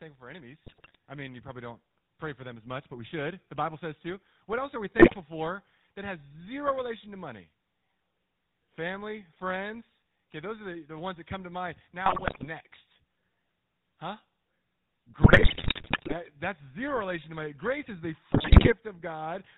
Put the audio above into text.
thankful for enemies. I mean, you probably don't pray for them as much, but we should. The Bible says to. What else are we thankful for that has zero relation to money? Family, friends, Okay, those are the, the ones that come to mind. Now, what's next? Huh? Grace? That, that's zero relation to money. Grace is the free gift of God.